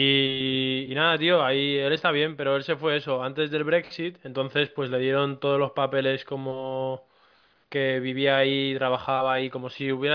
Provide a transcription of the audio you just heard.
Y, y nada, tío, ahí él está bien, pero él se fue eso antes del Brexit, entonces pues le dieron todos los papeles como que vivía ahí, trabajaba ahí, como si hubiera